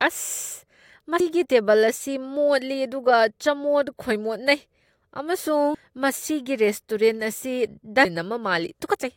ꯑꯁ! ꯃꯁꯤꯒꯤ ꯇꯦꯕꯜ ꯑꯁꯤ ꯃꯣꯠꯂꯤ ꯑꯗꯨꯒ ꯆꯃꯣꯠ ꯈꯣꯏꯃꯣꯠꯅꯩ ꯑꯃꯁꯨꯡ ꯃꯁꯤꯒꯤ ꯔꯦꯁꯇꯣꯔꯦꯟꯠ ꯑꯁꯤ ꯗꯁꯠꯕꯤꯟ ꯑꯃ ꯃꯥꯜꯂꯤ, ꯇꯨꯀꯠꯆꯩ!